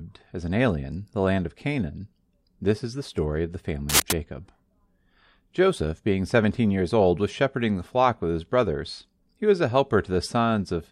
as an alien, the land of Canaan, this is the story of the family of Jacob. Joseph, being seventeen years old, was shepherding the flock with his brothers. He was a helper to the sons of